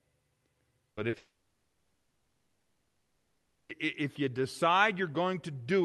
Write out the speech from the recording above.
But if if you decide you're going to do